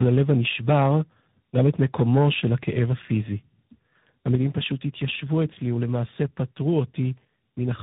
הלב הנשבר, גם את מקומו של הכאב הפיזי. המילים פשוט התיישבו אצלי ולמעשה פטרו אותי מן